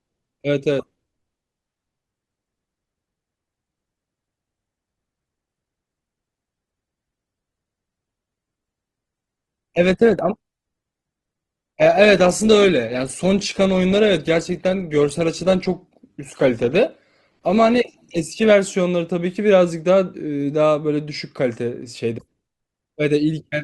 Evet evet. Evet evet E, Evet aslında öyle. Yani son çıkan oyunlar evet gerçekten görsel açıdan çok üst kalitede. Ama hani eski versiyonları tabii ki birazcık daha e, daha böyle düşük kalite şeyde ve de ilkel